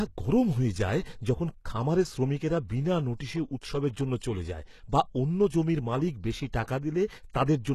গরম হয়ে যায় যখন খামারের শ্রমিকরা বিনা নোটিশে উৎসবের জন্য চলে যায় বা অন্য জমির মালিক বেশি টাকা দিলে তাদের জন্য